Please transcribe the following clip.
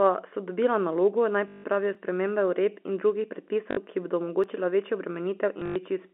so dobila nalogo, naj pripravijo spremembe uredb in drugih predpisov, ki bodo omogočila večjo obremenitev in večji